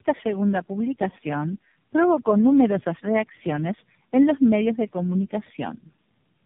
segunda publicación provocó numerosas reacciones en los medios de comunicación.